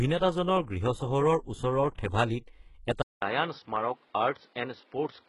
অভিনেতাজনৰ গৃহচহৰৰ ওচৰৰ থেভালিত এটা জায়ান স্মাৰক আৰ্টছ এণ্ড স্পৰ্টছ